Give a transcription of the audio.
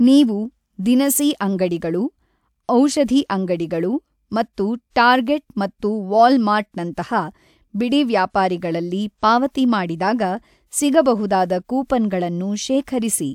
ನೀವು ದಿನಸಿ ಅಂಗಡಿಗಳು, ಔಷಧಿ ಅಂಗಡಿಗಳು ಮತ್ತು ಟಾರ್ಗೆಟ್ ಮತ್ತು ವಾಲ್‌ಮಾರ್ಟ್‌ನಂತಹ ಬಿಡಿವ್ಯಾಪಾರಿಗಳಲ್ಲಿ ಪಾವತಿ ಮಾಡಿದಾಗ ಸಿಗಬಹುದಾದ ಕೂಪನ್‌ಗಳನ್ನು ಶೇಖರಿಸಿ.